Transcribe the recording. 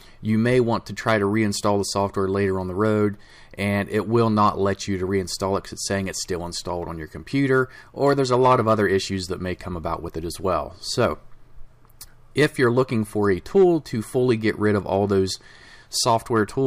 you may want to try to reinstall the software later on the road and it will not let you to reinstall it because it's saying it's still installed on your computer or there's a lot of other issues that may come about with it as well. So if you're looking for a tool to fully get rid of all those software